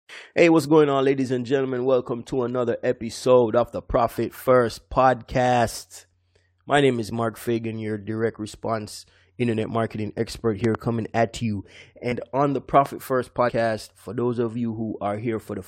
Hey, what's going on, ladies and gentlemen? Welcome to another episode of the Profit First podcast. My name is Mark Fagan, your direct response internet marketing expert here, coming at you. And on the Profit First podcast, for those of you who are here for the